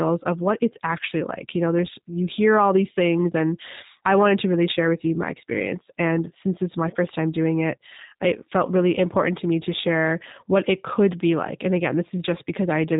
of what it's actually like. You know, there's, you hear all these things, and I wanted to really share with you my experience. And since this is my first time doing it, it felt really important to me to share what it could be like. And again, this is just because I did